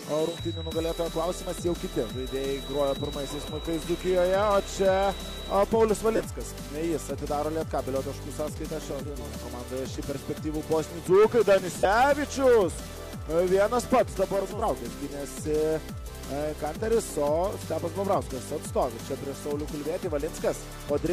rungtynių nugalėtojo klausimas, jau kiti žaidėjai grojo pirmaisiais smulkais Dzukijoje, o čia Paulius Valinskas. Jis atidaro Lietkabelio taškų sąskaitą šios dienos komandoje šį perspektyvų posnį Dzukai Danisevičius. Vienas pats dabar nutraukęs gynėsi E, Kanteris, o Stepas Bambrauskas atstovi čia prieš Saulių Kulvėti, Valinskas, po